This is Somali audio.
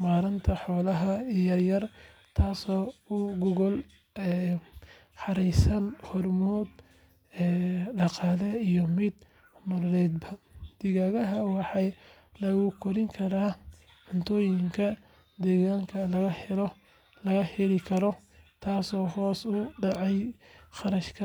maaraynta xoolaha yaryar taasoo u gogol xaareysa horumar dhaqaale iyo mid nololeedba. Digaagga waxaa lagu kori karaa cuntooyinka deegaanka laga heli karo taasoo hoos u dhigaysa kharashaadka